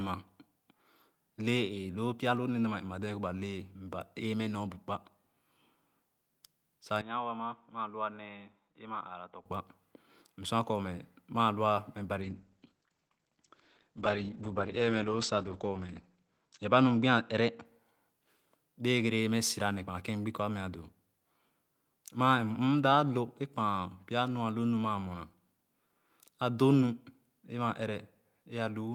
em-ma le ee loo pya loo nee mda wee em-ma dee kor ale me ba ee me nyo bu kpa sa nyaanwo ama maa lua nee ee ma aara tɔ̃kpa msua kor me maa lua me bam bam bu bam ee me loo sa doo kor me ere ba nu m gbi a ere bee egere me sira nee kpa kèn m gbi kor a meah doo mor m dap-lo a kpa nu a nu maa muena a doonu eema ere ee alu